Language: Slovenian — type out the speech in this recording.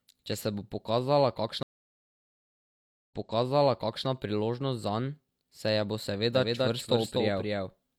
Če se bo pokazala kakšna priložnost zanj, se je bo seveda čvrsto oprijel.